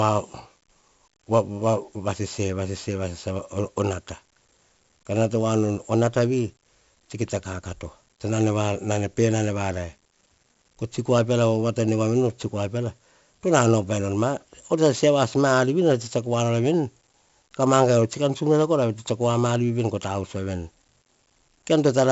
va sese va sese vasa o nata. Ka nata wa nom, nata vi kita kakato pe nane va rai po tsi kua peara, vata ne wa veni no nau pa norma oria tsa siava as ma ar vi na ra tse tsiako nora veni, ka mangava, kan tsum rara to tsiako mar veri ka tavutswa ma veni. Yian to tara